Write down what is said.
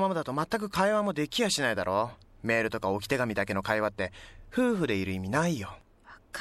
ままだと全く会話もできやしないだろメールとか置き手紙だけの会話って夫婦でいる意味ないよ分か